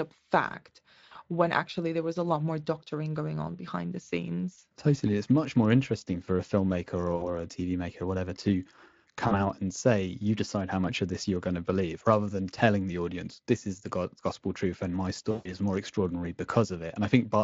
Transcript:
up fact when actually there was a lot more doctoring going on behind the scenes. Totally. It's much more interesting for a filmmaker or, or a TV maker, whatever, to come out and say, you decide how much of this you're going to believe, rather than telling the audience, this is the gospel truth and my story is more extraordinary because of it. And I think Bart